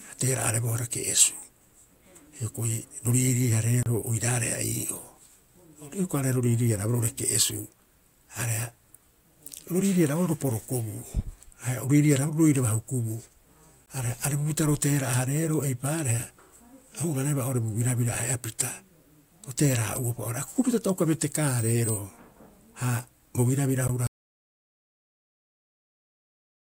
ateera'arebohara ke'esuu. Hioko'i ro riirii- hareeroo oiraareha ii'oo. Ori ii'oo hioko'i aareha ro riirii- haraaboroo roo'ore ke'esuu areha ro riirii- haraboroo ro porokobuu, haia o riirii- haraaboroo roiraba hukubuu. Areha aripupita ro teera'a- hareero, eipaareha ahurarebaa oo'ore bo birabira ahe'epita o teera'a'uopa. Akukupita ta uka betekaa- hareeroo, ha bo birabira a hura-